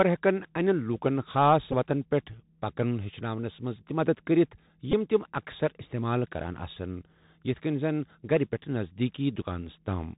ور ہٮ۪كن اَنٮ۪ین لوٗکن خاص وَتَن پٮ۪ٹھ پَکُن ہیٚچھناونَس منٛز تہِ مدد کٔرتھ یِمہٕ تِم اَکثَر استعمال كران آسن، یِتھکٔنۍ زن گَرٕ پٮ۪ٹھٕ نزدیٖکی دُکانَس تام ۔